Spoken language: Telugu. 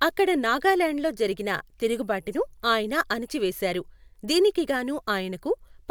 అక్కడ నాగాలాండ్ లో జరిగిన తిరుగుబాటును ఆయన అణచివేశారు, దీనికి గాను ఆయనకు